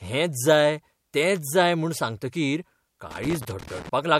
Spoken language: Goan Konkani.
हेंच्च जाय तेंच्च जाय म्हूण सांगतकीर काळीज धडधडपाक